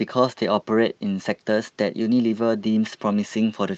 because they operate in sectors that Unilever deems promising for the